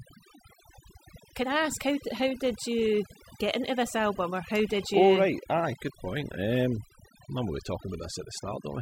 Can I ask how how did you get into this album, or how did you? Oh right, aye, good point. Um, normally we talking about this at the start, don't